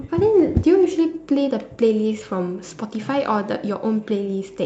but then do you usually play the playlist from Spotify or the your own playlist that